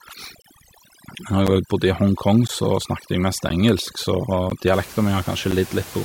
Når jeg bodde i Hong Kong, så snakket jeg mest engelsk, så dialekten min har kanskje lidd litt på